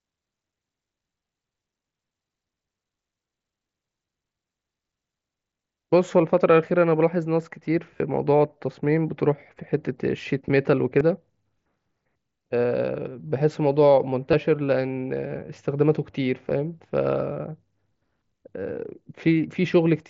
بص هو الفترة الأخيرة أنا بلاحظ ناس كتير في موضوع التصميم بتروح في حتة الشيت ميتال وكده آه، بحس الموضوع منتشر لأن آه، استخداماته كتير فاهم ف في في شغل كتير